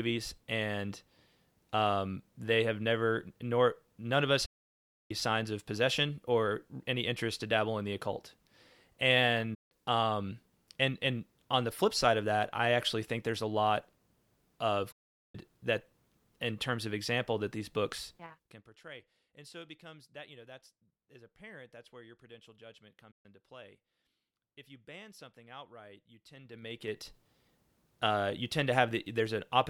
movies and um, they have never nor none of us signs of possession or any interest to dabble in the occult and um and and on the flip side of that, I actually think there's a lot of that in terms of example that these books yeah. can portray. And so it becomes that you know that's as a parent that's where your prudential judgment comes into play. If you ban something outright, you tend to make it uh, you tend to have the there's an opposite